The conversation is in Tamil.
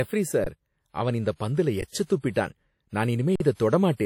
ரெஃபரி சார், அவன் இந்த பந்துல எச்ச துப்பிட்டான், நான் இனிமே இத தொடமாட்டேன்.